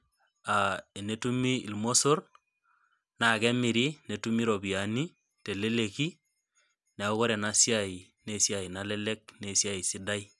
tenetumi irmosor nakemiri netumi ropiyani teleleki neaku ore enasiai na esiai nalelek na esiai sidai .